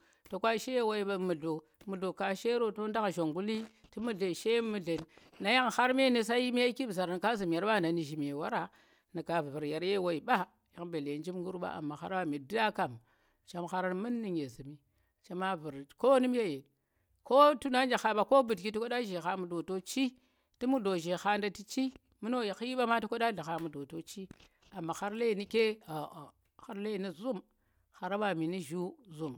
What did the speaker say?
to ka shi ye woi mɓu̱ mudlo, mudlo ka shi yero, to nɗang zongli to mudlen shi ye mudlen, naa yang khar meni sai me vi ɓang zaran ka zu̱m ɗye zɓmndi ɓanda nu̱ zhime wura nu̱ ka vu̱r yar ye woi ɓa, yang mɓelle njim nggori, amma khar wami daa kam chem kharam mu̱n nu̱ nyezu̱hmi, chem vu̱r konu̱m ye yeng, ko tona nje khaɓa, ko mbu̱dhki to ka zhi kha mudlo to chii, tu̱ mudlo zhi kha nda ta tu̱chii, mumo yi ghi mɓa ma to ka nllu̱ kha mudlo to chii, amma khar leni kye a, a khar leni zu̱u̱m khar warem nu̱ zhu̱ zu̱u̱m